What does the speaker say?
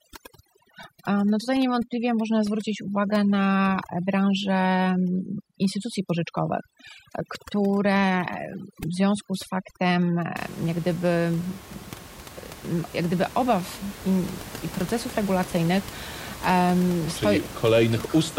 No tutaj niewątpliwie można zwrócić uwagę na e, branżę instytucji pożyczkowych, e, które e, w związku z faktem jak gdyby jak gdyby obaw i, i procesów regulacyjnych. Um, kolejnych ustaw.